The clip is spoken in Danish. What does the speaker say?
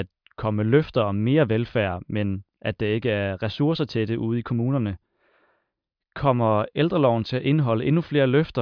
komme med løfter om mere velfærd, men at der ikke er ressourcer til det ude i kommunerne. Kommer ældreloven til at indeholde endnu flere løfter,